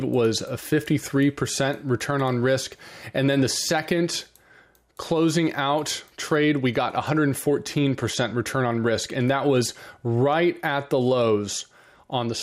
it was a 53% return on risk. And then the second closing out trade, we got 114% return on risk. And that was right at the lows on the